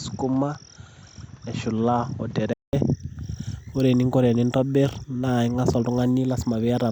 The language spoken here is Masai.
skuma elshula oterere . ore eninko tenintobir naa ingas oltungani lasima piata